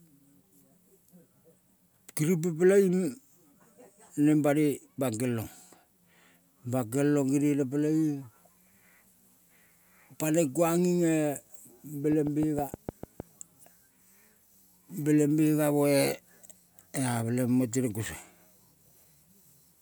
kirimpe peleing meng banoi bangkelong, bangkelong geneme peleing paneng kuang. Beleng bega, beleng bega moe, ameleng mo tereng kosa.